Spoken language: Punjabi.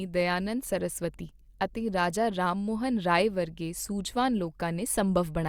ਦਇਆਨੰਦ ਸਰਸਵਤੀ ਅਤੇ ਰਾਜਾ ਰਾਮਮੋਹਨ ਰਾਏ ਵਰਗੇ ਸੂਝਵਾਨ ਲੋਕਾਂ ਨੇ ਸੰਭਵ